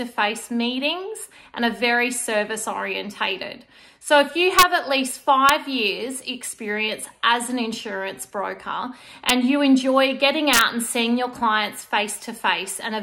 to face meetings and are very service orientated. So if you have at least five years experience as an insurance broker and you enjoy getting out and seeing your clients face to face and are